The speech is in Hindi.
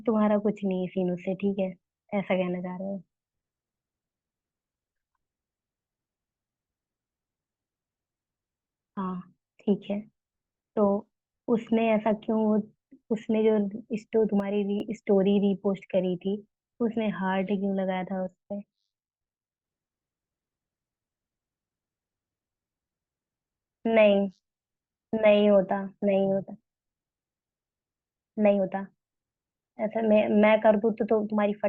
तुम्हारा कुछ नहीं है सीन उससे ठीक है ऐसा कहना चाह रहे हो हाँ ठीक है तो उसने ऐसा क्यों वो उसने जो स्टो तुम्हारी री, स्टोरी रीपोस्ट करी थी उसने हार्ट क्यों लगाया था उस पे नहीं नहीं होता नहीं होता नहीं होता ऐसा मैं मैं कर दूँ तो, तो तुम्हारी फट